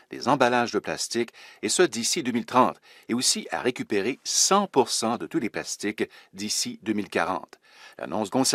des emballages de plastique, et ce d'ici 2030, et aussi à récupérer 100 de tous les plastiques d'ici 2040. L'annonce